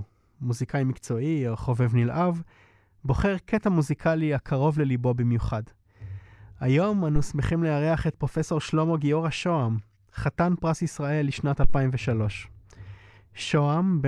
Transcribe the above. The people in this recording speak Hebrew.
מוזיקאי מקצועי או חובב נלהב, בוחר קטע מוזיקלי הקרוב לליבו במיוחד. היום אנו שמחים לארח את פרופסור שלמה גיורא שוהם, חתן פרס ישראל לשנת 2003. שוהם,